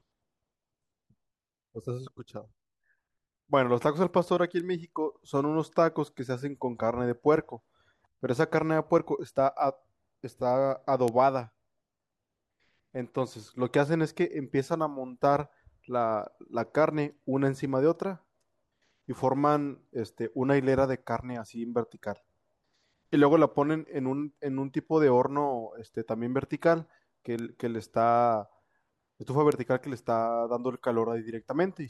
¿Los has escuchado? Bueno, los tacos al pastor aquí en México son unos tacos que se hacen con carne de puerco, pero esa carne de puerco está, a- está adobada. Entonces, lo que hacen es que empiezan a montar la, la carne una encima de otra y forman este, una hilera de carne así en vertical. Y luego la ponen en un, en un tipo de horno este, también vertical que, l- que le está Estufa vertical que le está dando el calor ahí directamente y